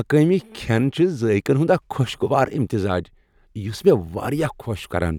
مقٲمی کھین چھ ذایقن ہند اکھ خوشگوار امتزاج یس مےٚ واریاہ خوش کران